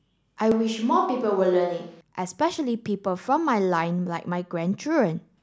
I wish more people will learn it especially people from my line like my grandchildren